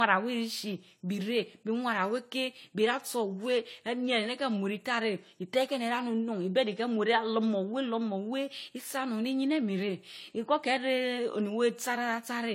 weh rishii, bilreh bii wara weh keh bira tso weh enyiereh neh neh mureh itaa reh, itaa ken kaa nun nun ibedi keh mureh irah lormor weh lormok weh isaonun iyii neh mii reh becaus keh reh onii weh tsara tsareh